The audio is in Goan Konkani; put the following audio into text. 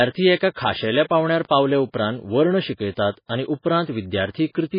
एका खाशेल्या पांवड्यार पावलेउपरांत वर्ण शिकयतात आनी उपरांत विद्यार्थी कृती